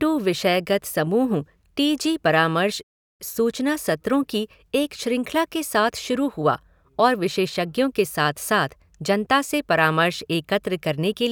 to विषयगत समूह T G परामर्श सूचना सत्रों की एक श्रृंखला के साथ शुरू हुआ और विशेषज्ञों के साथ साथ जनता से परामर्श एकत्र करने के